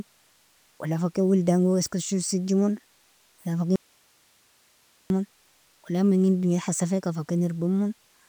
wala faken wildango iska gosher isigjemon, wala faken fehmemon wala menini donie hasalfika faken irbemon